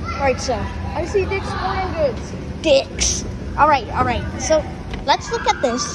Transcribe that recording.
All right, so I see Dick's Sporting Goods. Dick's. All right, all right. So let's look at this